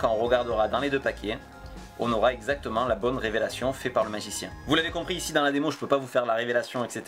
quand on regardera dans les deux paquets, on aura exactement la bonne révélation faite par le magicien. Vous l'avez compris ici dans la démo, je peux pas vous faire la révélation, etc.